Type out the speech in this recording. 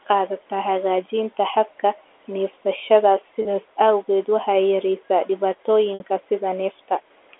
qaybqaadataa hagaajinta habka neefsashada, sidaas awgeed waxay yareysaa dhibaatooyinka sida neefta.